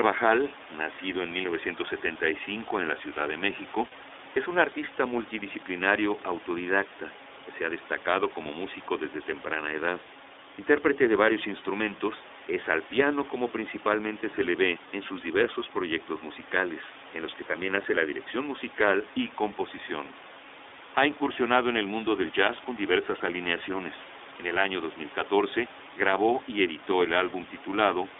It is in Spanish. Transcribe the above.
Carvajal, nacido en 1975 en la Ciudad de México, es un artista multidisciplinario autodidacta que se ha destacado como músico desde temprana edad. Intérprete de varios instrumentos, es al piano como principalmente se le ve en sus diversos proyectos musicales, en los que también hace la dirección musical y composición. Ha incursionado en el mundo del jazz con diversas alineaciones. En el año 2014 grabó y editó el álbum titulado